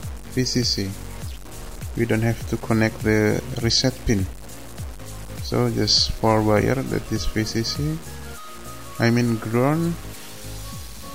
VCC. We don't have to connect the reset pin. So just four wire that is VCC. I mean ground